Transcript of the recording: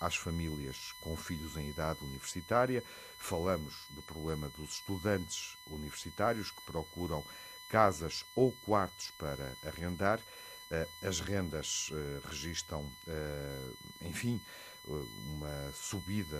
às famílias com filhos em idade universitária, falamos do problema dos estudantes universitários que procuram casas ou quartos para arrendar eh, as rendas eh, registam, eh, enfim, uma subida